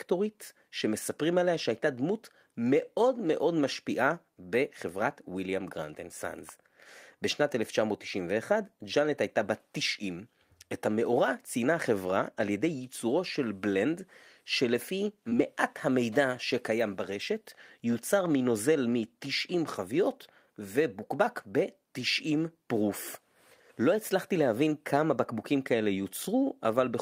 שמספרים עליה שהייתה דמות מאוד מאוד משפיעה בחברת ויליאם גרנט אנד סאנז. בשנת 1991 ג'אנט הייתה בת 90. את המאורע ציינה החברה על ידי ייצורו של בלנד שלפי מעט המידע שקיים ברשת יוצר מנוזל מ-90 חביות ובוקבק ב-90 פרוף. לא הצלחתי להבין כמה בקבוקים כאלה יוצרו, אבל